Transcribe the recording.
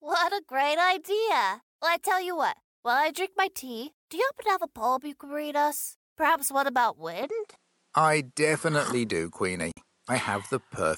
What a great idea! Well, I tell you what, while I drink my tea, do you happen to have a bulb you could read us? Perhaps one about wind? I definitely do, Queenie. I have the perfect